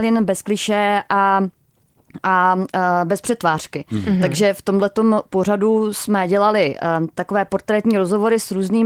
bez kliše a a bez přetvářky. Mm-hmm. Takže v tomto pořadu jsme dělali eh, takové portrétní rozhovory s různými